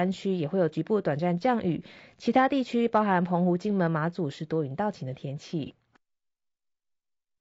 区，也会有局部短暂降雨。其他地区，包含澎湖、金门、马祖，是多云到晴的天气。